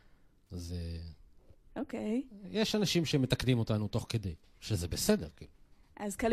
אז... אוקיי. Okay. יש אנשים שמתקנים אותנו תוך כדי, שזה בסדר, כאילו. אז